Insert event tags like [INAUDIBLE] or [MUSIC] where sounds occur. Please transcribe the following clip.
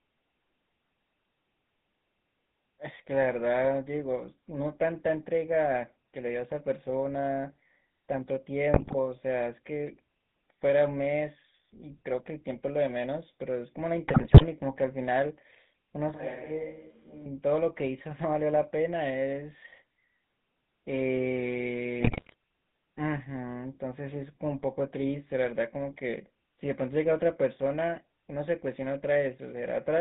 Es que la verdad, digo, uno tanta entrega que le dio a esa persona, tanto tiempo, o sea, es que fuera un mes y creo que el tiempo es lo de menos, pero es como la intención y como que al final uno saber que mm, todo lo que hizo [LAUGHS] no valió la pena es... eh, ujú, Entonces sí es como un poco triste, la verdad, como que si de pronto llega otra persona, uno se cuestiona otra vez, o sea, otra